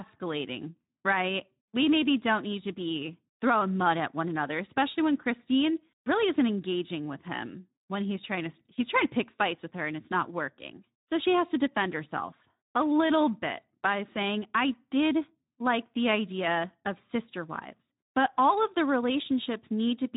escalating, right? We maybe don't need to be throwing mud at one another, especially when Christine really isn't engaging with him when he's trying to, he's trying to pick fights with her and it's not working. So she has to defend herself a little bit by saying, I did like the idea of sister wives, but all of the relationships need to be